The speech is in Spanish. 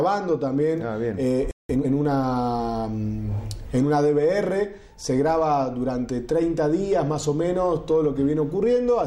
grabando también ah, eh, en, una, mm, en una DVR. Se graba durante 30 días más o menos todo lo que viene ocurriendo,